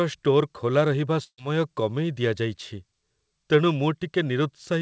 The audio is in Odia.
ଷ୍ଟୋର ଖୋଲା ରହିବା ସମୟ କମେଇ ଦିଆଯାଇଛି, ତେଣୁ ମୁଁ ଟିକେ ନିରୁତ୍ସାହିତ